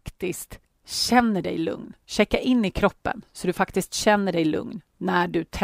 faktiskt känner dig lugn. Checka in i kroppen så du faktiskt känner dig lugn när du